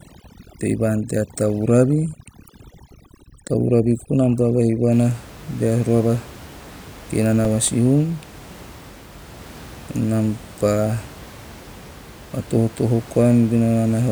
teii va ante a tauravi, tauravi kou nam pa vaihuana bea roava kenena va sihum enam pa vatohotoho koa milbone maa vahara